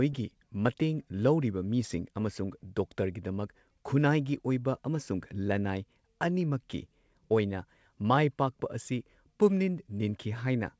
ꯃꯇꯦꯡ ꯂꯧꯔꯤꯕ ꯃꯤꯁꯤꯡ ꯑꯃꯁꯨꯡ ꯗꯣꯛꯇꯔꯒꯤꯗꯃꯛ ꯈꯨꯟꯅꯥꯏꯒꯤ ꯑꯣꯏꯕ ꯑꯃꯁꯨꯡ ꯂꯅꯥꯏ ꯑꯅꯤꯃꯛꯀꯤ ꯑꯣꯏꯅ ꯃꯥꯏꯄꯥꯛꯄ ꯑꯁꯤ ꯄꯨꯝꯅꯤꯟ ꯅꯤꯟꯈꯤ ꯍꯥꯏꯅ